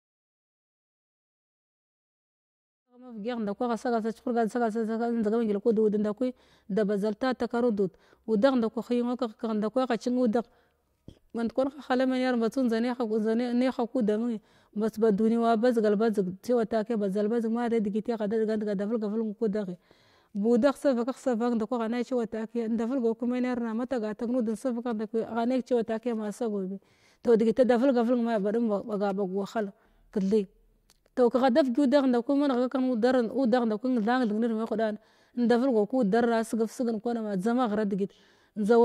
kaghran thirk thevk thirk njdagha mavgyagh nda kwa agha sagal sa chihurga sagal sa njdiga mangyl kud ud ndakwi da badzalta takaru dud udagh nda kwa henwa kagh kagh nda kwa agha cimnudagh mand kwan hahal menar mbatsu njda ne mbatsu njda ne ha kuda munnu mbats ba duni wa badzagal badzg cewa takiya badzal ma the degiti agha da degasdi afha da velganen ku daghi budagh sa vakagh sa vang nda kwi angha na’i takiya inda vulgau kamenar na ma tagatag nud in da vakagh ndaku agha na’i takiya ma sagawi toh degit ada vulga vulg ma’i badum ba baga bag wahal kathe toh kagh adav gyudagh ndaku manegha kak negh nudn nudagh ndakul nthan nirvid mahudan in da vulgau kudar na segev segen kwana man tsama ghra degit dzamaghva degit njda waur